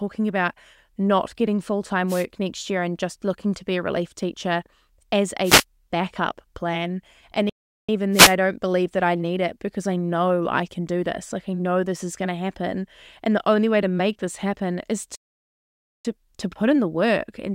talking about not getting full-time work next year and just looking to be a relief teacher as a backup plan. And even then, I don't believe that I need it because I know I can do this. Like, I know this is going to happen. And the only way to make this happen is to, to put in the work and